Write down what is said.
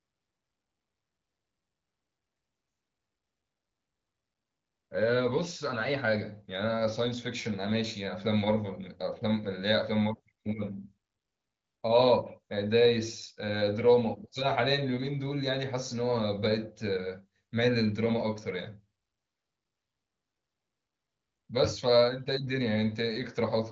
آه، بص انا اي حاجه يعني انا ساينس فيكشن انا ماشي يعني افلام مارفل افلام اللي هي افلام مارفل اه دايس آه، دراما بس انا حاليا اليومين دول يعني حاسس ان هو بقيت آه، مايل للدراما اكتر يعني بس فانت ايه الدنيا يعني، انت ايه اقتراحاتك؟